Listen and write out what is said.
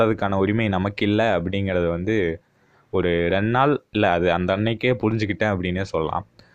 சொல்கிறதுக்கான உரிமை நமக்கு இல்லை அப்படிங்கிறத வந்து ஒரு ரெண்டு நாள் இல்லை அது அந்த அன்னைக்கே புரிஞ்சுக்கிட்டேன் அப்படின்னே சொல்லலாம்